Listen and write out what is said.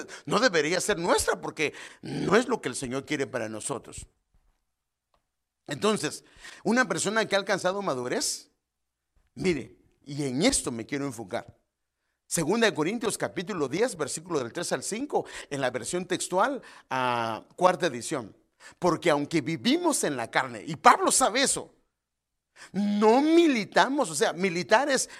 no, debería ser nuestra porque no es lo que el Señor quiere para nosotros. Entonces, una persona que ha alcanzado madurez, mire, y en esto me quiero enfocar. Segunda de Corintios capítulo 10, versículo del 3 al 5, en la versión textual, a cuarta edición. Porque aunque vivimos en la carne, y Pablo sabe eso, no militamos, o sea, militar es